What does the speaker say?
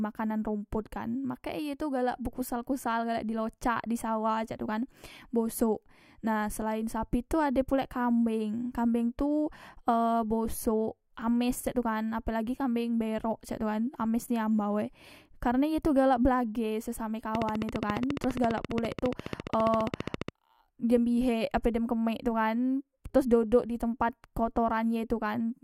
makanan rompot kan makek e ye tu galak bekusal kusal galak di locak di sawah cak tu kan bosok nah selaen sapi tu ade pulek kambeng kambeng tu e bosok ames cak tu kan apelagi kambeng berok caktu kan ames nian ambau e karne ye tu galak belage sesame kawan e tu kan teros galak pulek tu e dem bihek atau dem kemek tu kan teros dodok di tempat kotoran ye tu kan